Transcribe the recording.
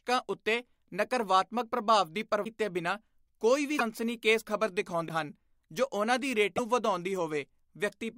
ਉੱਤੇ ਨਕਰਵਾਤਮਕ ਪ੍ਰਭਾਵ ਦੀ ਪਰਵਾਹ ਕੀਤੇ ਬਿਨਾਂ ਕੋਈ ਵੀ ਸਨਸਨੀਖੇਜ਼ ਖ਼ਬਰ ਦਿਖਾਉਂਦੇ ਹਨ ਜੋ ਉਹਨਾਂ ਦੀ ਰੇਟਿੰਗ ਨੂੰ ਵਧਾਉਂਦੀ ਹੋਵੇ ਵਿਅਕਤੀ